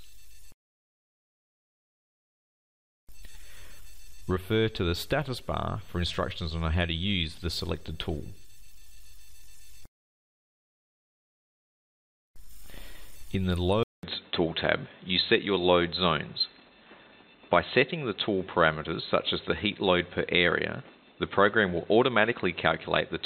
refer to the status bar for instructions on how to use the selected tool. In the Loads tool tab, you set your load zones. By setting the tool parameters such as the heat load per area, the program will automatically calculate the